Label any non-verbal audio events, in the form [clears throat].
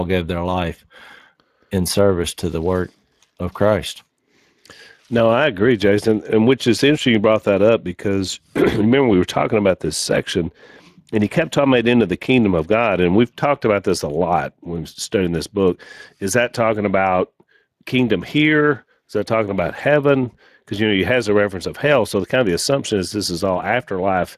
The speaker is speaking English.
gave their life in service to the work of Christ. No, I agree, Jason. And which is interesting you brought that up because [clears throat] remember we were talking about this section and he kept talking about into the kingdom of God. And we've talked about this a lot when we're studying this book. Is that talking about kingdom here? Is that talking about heaven? Because you know, he has a reference of hell. So the kind of the assumption is this is all afterlife